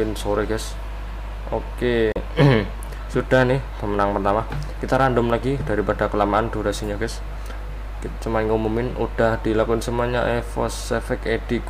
sore guys oke sudah nih pemenang pertama kita random lagi daripada kelamaan durasinya guys cuma ngumumin udah dilakukan semuanya evos Efek Edi